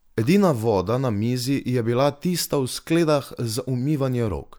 Edina voda na mizi je bila tista v skledah za umivanje rok.